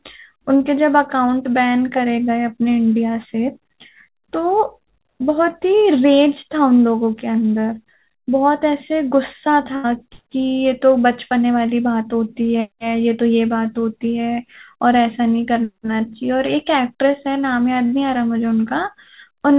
उनके जब account ban करे गए अपने इंडिया से तो बहुत ही रेज था उन लोगों के अंदर बहुत ऐसे गुस्सा था कि ये तो बचपने वाली बात होती है ये तो ये बात होती है और ऐसा नहीं करना चाहिए और एक एक्ट्रेस है नाम याद नहीं आ रहा मुझे उनका